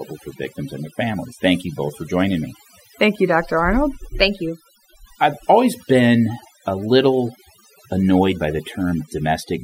for victims and their families? Thank you both for joining me. Thank you, Dr. Arnold. Thank you. I've always been a little annoyed by the term domestic